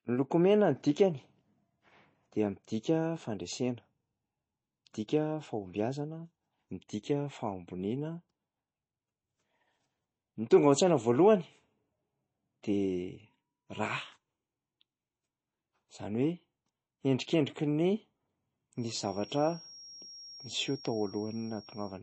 Loko mena ny dikany dia midika fandresena, midika fahombiazana, midika fahamboniana. Ny tonga ao an-tsaina voalohany de rà, zany hoe endrikendriky ny- ny zavatra niseho tao alohan'ny nahatongavana